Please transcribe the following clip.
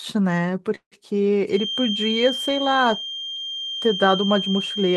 né? Porque ele podia, sei lá, ter dado uma de mochileiro, por